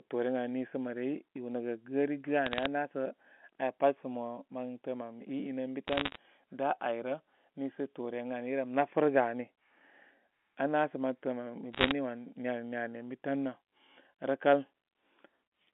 toore ən ani ni so mə rey iwnəgə gərigə ani. Aná sə aya pat sə ma mən təə mən ma iyin ən bi tan dá ayrə niisə toore ən cuni i rem natənəgə ami. Aná sə mən təə mon mə boné wan ni ani ni ani ən bi lan nə. Rəkal